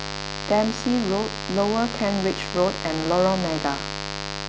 Dempsey Road Lower Kent Ridge Road and Lorong Mega